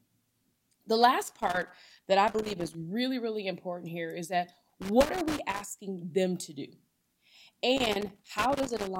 The last part that I believe is really really important here is that what are we asking them to do? And how does it align